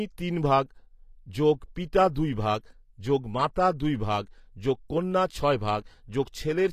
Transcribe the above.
তিন ভাগ যোগ পিতা দুই ভাগ যোগ মাতা দুই ভাগ যোগ কন্যা ছয় ভাগ যোগ ছেলের